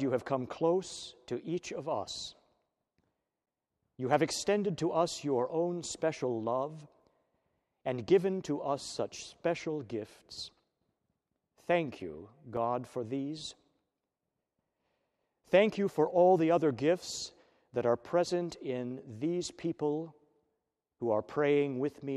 you have come close to each of us. You have extended to us your own special love and given to us such special gifts. Thank you, God, for these. Thank you for all the other gifts that are present in these people who are praying with me